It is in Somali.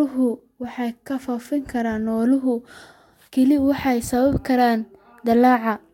waxay ku faafi karaan xoolaha kale waxayna sababi karaan dillaac.